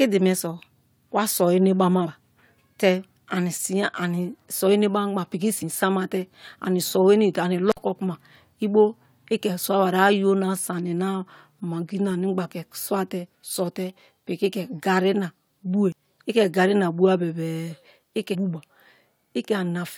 me so wa so enebama bate so enebama kuma piki si sama te sowenii te ani loko kuma i ke sowariye ayo na sani na maggi na animgba ke swate so te piki ke garri na bue ike garri na bua bebe-e i ke buba i ke ani na